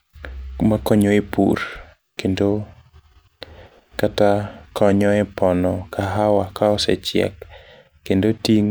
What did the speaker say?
makonyo e pur kendo kata konyo e pono kahawa ka osechek kendo ting'o